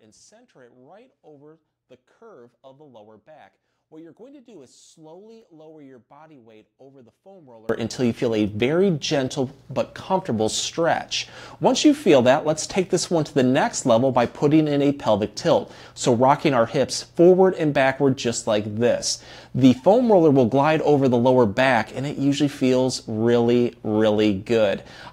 and center it right over the curve of the lower back. What you're going to do is slowly lower your body weight over the foam roller until you feel a very gentle but comfortable stretch. Once you feel that, let's take this one to the next level by putting in a pelvic tilt. So rocking our hips forward and backward just like this. The foam roller will glide over the lower back and it usually feels really, really good.